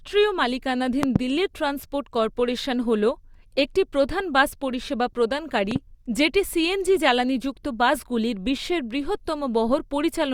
রাষ্ট্রীয় মালিকানাধীন Delhi transport corporation হল একটি প্রধান বাস পরিষেবা প্রদানকারী যেটি সিএনজি জ্বালানিযুক্ত বাসগুলির বিশ্বের বৃহত্তম বহর পরিচালনা